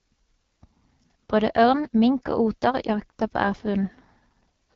Både ørn, mink og oter jakter på ærfuglen.